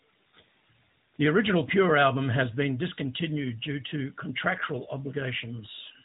The original "Pure" album has been discontinued due to contractual obligations.